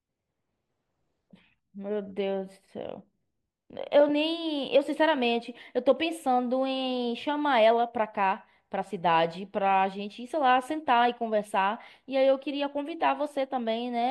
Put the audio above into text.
meu Deus. Eu nem, eu sinceramente, eu tô pensando em chamar ela pra cá, pra cidade, pra gente, sei lá, sentar e conversar. E aí eu queria convidar você também, né?